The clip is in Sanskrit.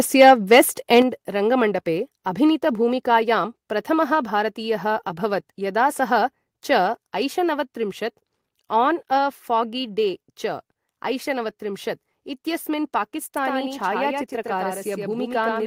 नगरस्य वेस्ट् एण्ड् रङ्गमण्डपे अभिनीत भूमिकायां प्रथमः भारतीयः अभवत् यदा सः चऐशनवत्रिंशत्, ऑन् ए फोग्गी डेचऐशनवत्रिंशत्, इत्यस्मिन् पाकिस्तानी छायाचित्रकारस्य भूमिकां निर्वहति